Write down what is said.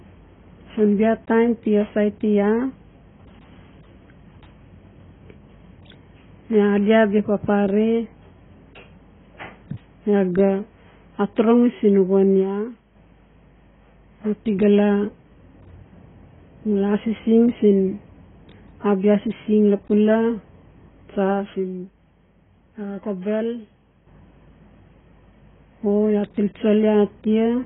Siin bia taim ti asaiti iaa iaa adi abia papare iaa ga aturungi siin wan iaa uti gala laa asising siin abia asising lapula tsa siin xobel. O ia til tsoli atia